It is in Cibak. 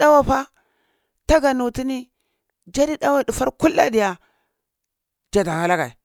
da weh fa taga nuh tini dafar kulda diya tzada hana geh